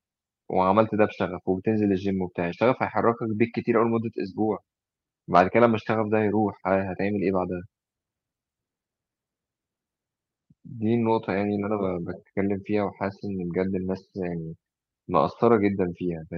وعملت ده بشغف وبتنزل الجيم وبتاع الشغف هيحركك بيك كتير أول مدة أسبوع بعد كده لما الشغف ده يروح ه- هتعمل إيه بعدها دي النقطة يعني اللي أنا ب- بتكلم فيها وحاسس إن بجد الناس يعني مقصرة جدا فيها